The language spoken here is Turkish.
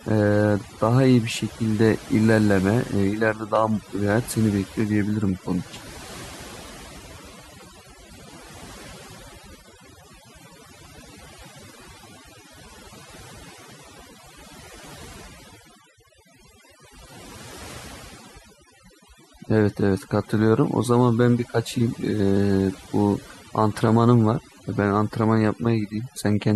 e, daha iyi bir şekilde ilerleme, e, ileride daha mutlu bir hayat seni bekliyor diyebilirim bu konu için. Evet evet katılıyorum. O zaman ben bir kaçayım. Ee, bu antrenmanım var. Ben antrenman yapmaya gideyim. Sen